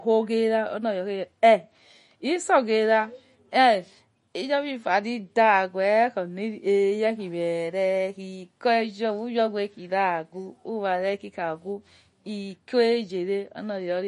ohi ghera oloya eh iso ghe ra eh iyowi facidat wekhona eye eh yeme rie uregho ureoghie khiraghue ikuegele oloyi ye